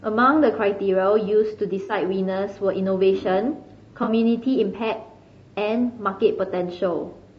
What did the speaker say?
among the criteria used to decide winners were innovation community impact and market potential